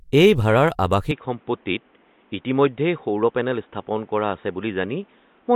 এই ভাৰাৰ আৱাসিক সম্পত্তিত ইতিমধ্যেই সৌৰ পেনেল স্থাপন কৰা আছে বুলি জানি